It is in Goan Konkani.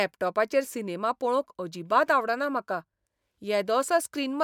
लॅपटॉपाचेर सिनेमा पळोवंक अजिबात आवडना म्हाका. येदोसो स्क्रीन